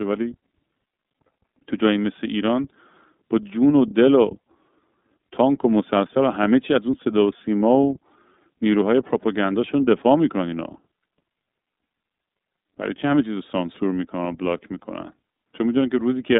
ولی تو جایی مثل ایران با جون و دل و تانک و مسلسل و همه چی از اون صدا و سیما و نیروهای پروپاگانداشون دفاع میکنن اینا برای چی همه چیز رو سانسور میکنن و بلاک میکنن چون میدونن که روزی که